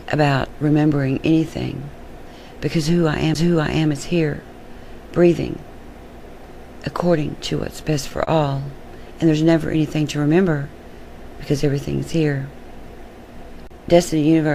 about remembering anything because who I am is here breathing according to what's best for all, and there's never anything to remember because everything's here. Desteni Universe